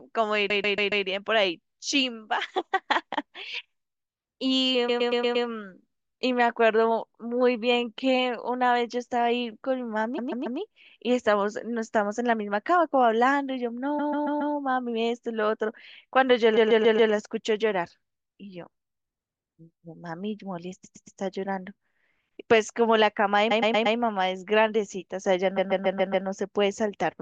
como dirían por ahí, chimba. Y, mm, y me acuerdo muy bien que una vez yo estaba ahí con mi mami y estamos, no estamos en la misma cama, como hablando, y yo, no, mami, esto, lo otro, cuando yo la escucho llorar. Y yo, "No, mami, Molly está llorando. Pues como la cama de mamá es grandecita, o sea, ella no se puede saltar